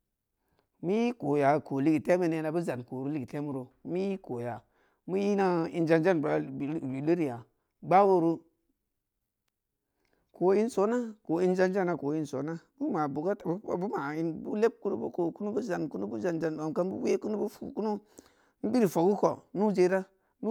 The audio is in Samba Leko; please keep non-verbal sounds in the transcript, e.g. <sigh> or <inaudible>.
Meu i kooh ya kooh ligeu temube nena beu zan kooh ligeu temuro meu i kooh ya meu i ina in jan-jan beura bilu-biluriya gbaa ori <noise> kooh in sona kooh in jan-jana kooh in sona beu ma bukata beu kou beu ma in beu leb kunu beu koku beu zan kunu beu zan-zan ong beu we kunu beu fuu kunu in biri fogu kou nu’u jerah nuu